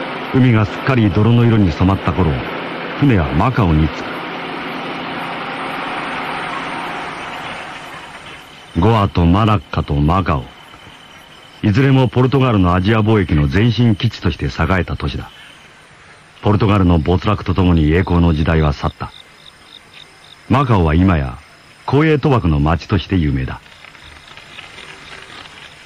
海がすっかり泥の色に染まった頃船はマカオに着くゴアとマラッカとマカオいずれもポルトガルのアジア貿易の前身基地として栄えた都市だポルトガルの没落とともに栄光の時代は去ったマカオは今や公営賭博の町として有名だ